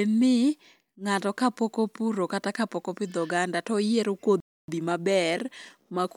obedni ng'ato kapok opuro kata kapok opidho oganda toyiero kodhi maber ma